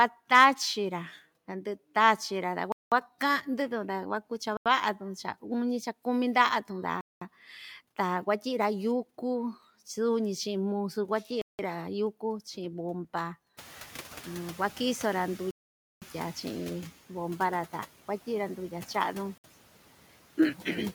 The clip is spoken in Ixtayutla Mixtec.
kuatachin‑ra na‑ndɨ'ɨ tachi‑ra ta kuaka'ndɨ‑tun ta kua‑kuu chava'atun cha uñi cha kumi nda'atun ta ta kuatyi'i‑ra yúku suñi chi'in musu kuatyi'i‑ra yúku chi'in bompa kuakiso‑ra ndutya chi'in bomba‑ra ta kuatyi'i‑ra ndutya cha'atun